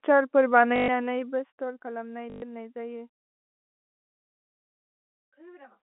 अछर् पुर्बनेअनेइ ब स्तोर् खलम्नेइ देन जये।